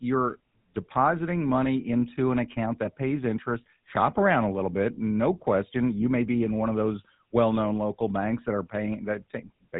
you're depositing money into an account that pays interest, shop around a little bit. No question, you may be in one of those well-known local banks that are paying that t-